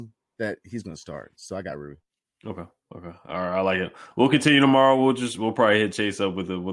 that he's gonna start. So I got Rui. Okay. Okay. All right. I like it. We'll continue tomorrow. We'll just we'll probably hit Chase up with a with